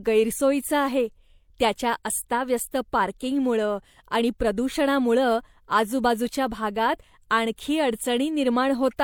गैरसोयीचं आहे. त्याच्या अस्ताव्यस्त पार्किंगमुळं आणि प्रदूषणामुळं आजूबाजूच्या भागात आणखी अडचणी निर्माण